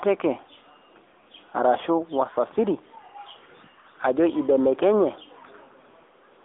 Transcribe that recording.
teke ashu wasafiri ogira apoyie enateke